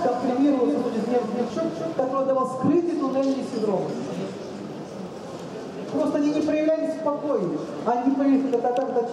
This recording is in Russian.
компримировала сосудистый нервный ключок, который давал скрытый туннельный синдром. Просто они не проявляли спокойно. Они появились, когда там когда